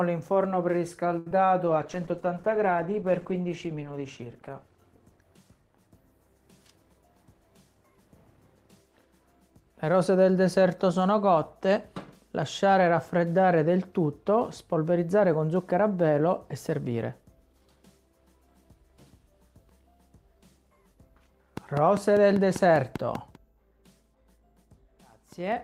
in forno preriscaldato a 180 gradi per 15 minuti circa Le rose del deserto sono cotte, lasciare raffreddare del tutto, spolverizzare con zucchero a velo e servire. Rose del deserto. Grazie